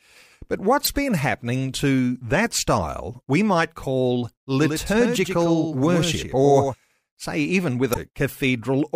But what's been happening to that style we might call liturgical worship, or say even with a cathedral